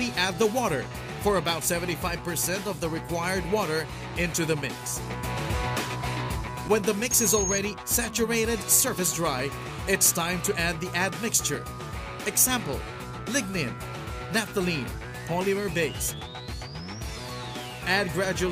add the water for about 75% of the required water into the mix. When the mix is already saturated surface dry, it's time to add the admixture. Example, lignin, naphthalene, polymer base, Add gradually